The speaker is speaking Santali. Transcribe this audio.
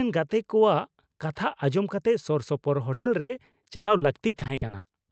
ᱜᱟᱛᱮ ᱠᱚᱣᱟᱜ ᱠᱟᱛᱷᱟ ᱟᱧᱡᱚᱢ ᱠᱟᱛᱮ ᱥᱳᱨᱥᱳᱯᱳᱨ ᱦᱳᱴᱮᱞ ᱨᱮ ᱪᱟᱞᱟᱣ ᱞᱟᱹᱠᱛᱤ ᱛᱟᱦᱮᱸ ᱠᱟᱱᱟ